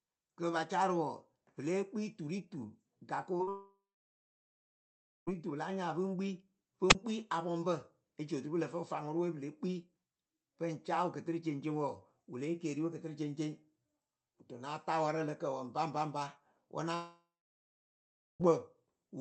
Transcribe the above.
kɨ pɨ pa caa rɨ wǝǝ pɨ lée kpii tu ri tu gakǝ oo pɨ ti tu pɨ láa nyaalɨ pɨ kpii apɔŋpǝ e ci oturu pɨ lǝ fɨ faŋwʊrʊ we pɨ le kpii pɨ ŋ caa wɨ kɨtɨrɨceŋceŋ wǝǝ wɨ le yee keeriwe kɨtɨrɨceŋceŋ kɨto náa taa warǝ lǝ kǝǝwǝ ŋpa ŋpa ŋpa wǝ náa